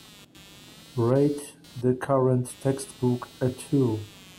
Rate the current textbook a two